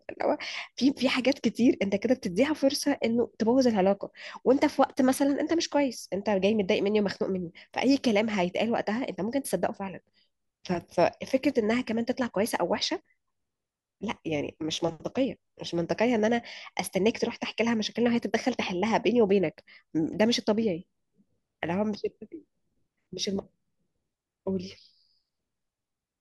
اللي هو في في حاجات كتير انت كده بتديها فرصه انه تبوظ العلاقه وانت في وقت مثلا انت مش كويس انت جاي متضايق مني ومخنوق مني فاي كلام هيتقال وقتها انت ممكن تصدقه فعلا ف- ففكره انها كمان تطلع كويسه او وحشه لا يعني مش منطقية مش منطقية ان انا استناك تروح تحكي لها مشاكلنا وهي تتدخل تحلها بيني وبينك م- ده مش الطبيعي اللي هو مش الطبيعي مش المقبول